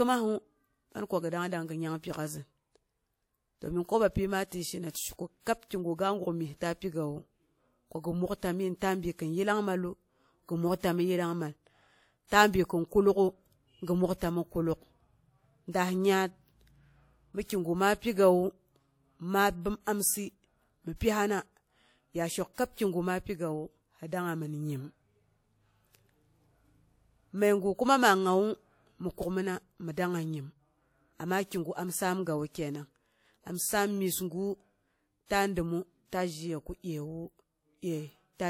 kimasu pan kogi dang dagi nyanpyoka. domin ko bapyi ma ti shena ti she ko kah kiga ga guk myes ta bi gawu, ko gi multa mgin, ta bi kan yillang mal. ta bi kin kuluk'u, gi mukta mi kuluk. Daah nyaat mi kigu ma pigawu ma bəom amsɨ mi pihana, ya shok kab kigu ma piguwu hi dangnga min nyim, məigu kuma ma ngawu, mi kukmina mi dangnga nyim. Amma kigu am saamgawu kenang saam myesgu la dəmu ta zheye ko əiwu əi ta